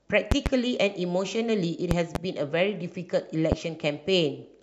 practically and emotionally it has been a very difficult election campaign